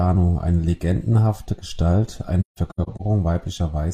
Theano eine legendenhafte Gestalt, eine Verkörperung weiblicher Weisheit